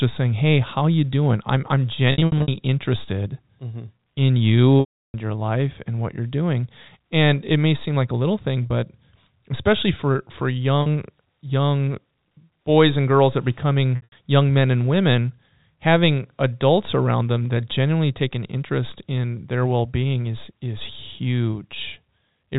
just saying, "Hey, how you doing? I'm I'm genuinely interested mm-hmm in you your life and what you're doing. And it may seem like a little thing, but especially for for young young boys and girls that are becoming young men and women, having adults around them that genuinely take an interest in their well-being is is huge. It